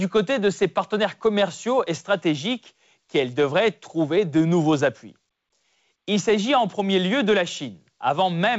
du côté de ses partenaires commerciaux et stratégiques qu'elle devrait trouver de nouveaux appuis. Il s'agit en premier lieu de la Chine. Avant même